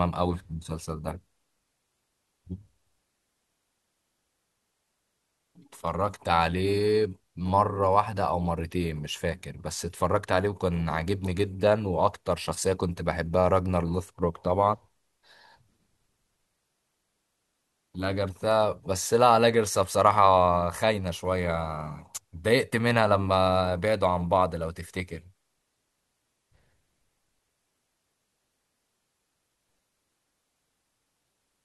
تمام قوي في المسلسل ده اتفرجت عليه مرة واحدة أو مرتين مش فاكر بس اتفرجت عليه وكان عاجبني جدا وأكتر شخصية كنت بحبها راجنر لوثبروك طبعا لاجرثا بس لا لاجرثا بصراحة خاينة شوية اتضايقت منها لما بعدوا عن بعض لو تفتكر